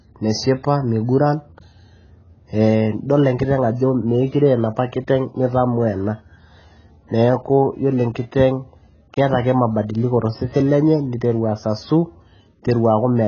meshipa miguran, ee idol enkiteng ajo meekire aa enapa kiteng nitamoo ena neeku yiolo enkiteng keeta ake mabadiliko tosesen lenye niteru asasu niteru aaku